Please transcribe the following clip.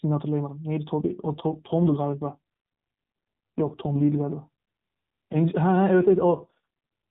hatırlayamadım. Neydi Toby? O To- Tom'du galiba. Yok Tom değil galiba. En- ha, ha, evet evet o.